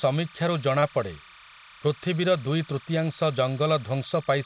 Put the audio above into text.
ସମୀକ୍ଷାରୁ ଜଣାପଡ଼େ, ପୃଥିବୀର ଦୁଇ ତୃତୀୟାଂଶ ଜଙ୍ଗଲ ଧ୍ୱଂସ ପାଇ